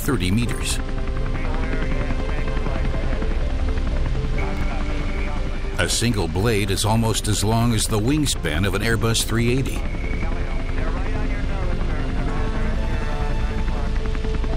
30 meters. A single blade is almost as long as the wingspan of an Airbus 380.